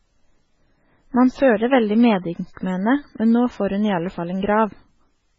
Man føler veldig medynk med henne, men nå får hun i alle fall en grav.